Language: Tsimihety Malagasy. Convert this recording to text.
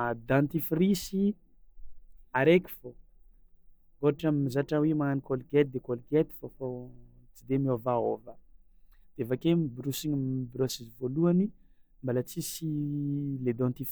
dentifrice araiky fao ôhatra mizatra hoe magnano colgate de colgate fao fao tsy de miôvaôva de avy ake miborosy ny miborosy izy voalohany mbôla tsisy le dentifrice